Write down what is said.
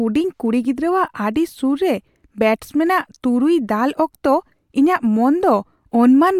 ᱦᱩᱰᱤᱝ ᱠᱩᱲᱤ ᱜᱤᱫᱽᱨᱟᱹᱨᱟᱣᱟᱜ ᱟᱰᱤ ᱥᱩᱨ ᱨᱮ ᱵᱮᱴᱥᱢᱮᱱ ᱟᱜ ᱛᱩᱨᱩᱭ ᱫᱟᱞ ᱚᱠᱛᱚ ᱤᱧᱟᱹᱜ ᱢᱚᱱ ᱫᱚ ᱚᱱᱢᱟᱱ